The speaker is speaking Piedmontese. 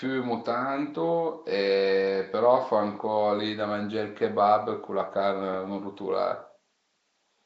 fümu tantu, però a fan co li da mangé ël kebab cun la carn ënrutulà